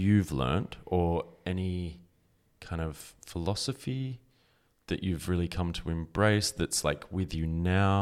you've learned, or any kind of philosophy that you've really come to embrace that's like with you now?